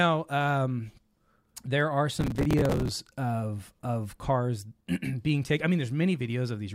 Now, um, there are some videos of of cars being taken. I mean, there's many videos of these